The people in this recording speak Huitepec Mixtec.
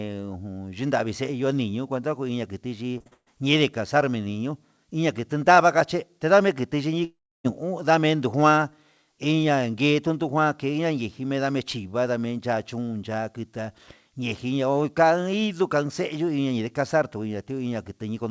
he ngundavii xheyo, odiñuu cuenta ko iña kiti yii niñe casarme niño, inña kiti nrava'a kaché tendame tiyii uun ndamen du nguan iña nguen ndutu nguan nakeya jin dechi nani jí vandamen ya'a'chún ya akita ñejiño'o, ukan indo kaxe'e iyenu indo casar tuna tuya kutediko